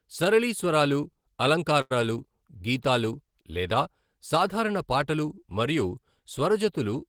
సరళి స్వరాలు, అలంకారాలు, గీతాలు లేదా సాధారణ పాటలు మరియు స్వరజతులు